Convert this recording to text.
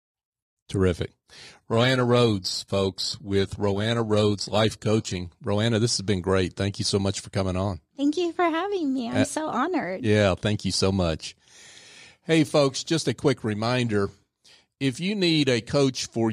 Terrific. Roanna Rhodes, folks, with Roanna Rhodes Life Coaching. Roanna, this has been great. Thank you so much for coming on. Thank you for having me. I'm uh, so honored. Yeah, thank you so much. Hey, folks, just a quick reminder if you need a coach for